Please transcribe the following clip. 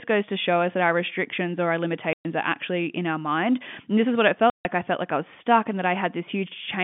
goes to show us that our restrictions or our limitations are actually in our mind. And this is what it felt like. I felt like I was stuck and that I had this huge chain